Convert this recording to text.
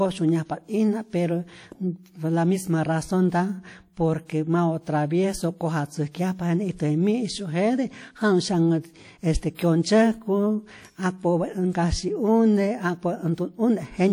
syunyajpa't'ijna pero ä' por la misma razon nta por que mau travieso, koja tzäjkyajpa, jenä ijtu je mi'syu' jete janu'syak nä kyontzyäjku ja po'ap äj nkasyi'une, ja po'ap äj ntu't'une,